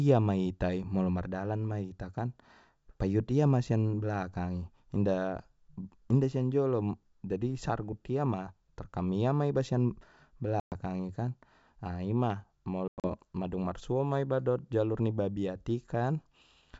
ia mai ita i molo mardalan kan ipaiut ia ma sian blakang i inda, inda sian jolo jadi sargut ia ma terkam ia ma iba sian blakang i kan na ha ima molo madung marsuo ma iba dot jalur ni babiati kan